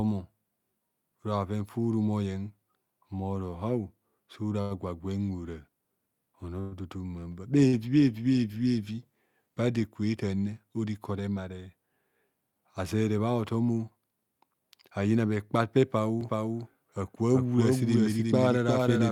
ora bhoven fa orom oye moro hao sora gwa gwen ora onodudu mman ban. bhevibhevi bhevi bhevi ba do eketanne ora ikor remare azere bha hotomo ayina bhekpa pepao aka wu ase remerikpe ahara rao afene rejeorejeo